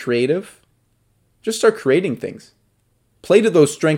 creative, just start creating things. Play to those strengths